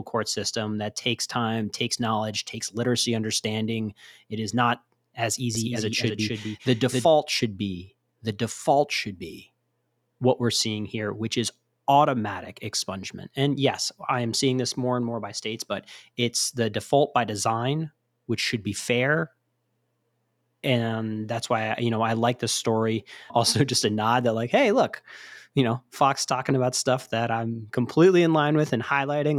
court system. That takes time, takes knowledge, takes literacy understanding. It is not as easy as it should be. The default should be, the default should be what we're seeing here, which is automatic expungement. And yes, I am seeing this more and more by states, but it's the default by design, which should be fair. And that's why, I, you know, I like this story. Also, just a nod that, like, hey, look, you know, Fox talking about stuff that I'm completely in line with and highlighting,